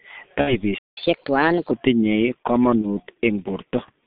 Taipisiek twan kotinnye komonuut eng' borto